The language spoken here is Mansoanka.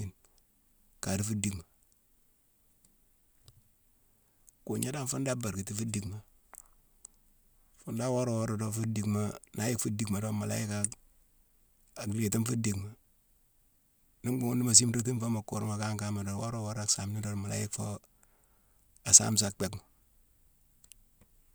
kine. A di fu dickma. Kuugna, fune dan barkiti fu dickma. Fune dan wora wora dorong fu dickma naan yick fu dickma dorong mu la yick a lhiitine fu dickma. Nii mbhuughune mu simrati fo mu kurma kan kan dorong, wora wora asaame ni dorong, mu la yick fo asaame sa bhéck mo.